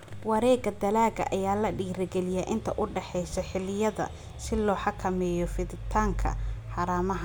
Wareegga dalagga ayaa la dhiirigeliyaa inta u dhaxaysa xilliyada si loo xakameeyo fiditaanka haramaha.